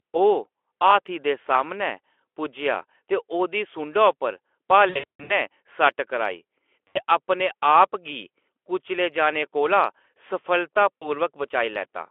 ओह्‌‌ हाथी दे सामनै पुज्जेआ ते ओह्‌‌‌दी सुंडा उप्पर भाले कन्नै सट्ट कराई, अपने-आप गी कुचले जाने कोला सफलतापूर्वक बचाई लैता।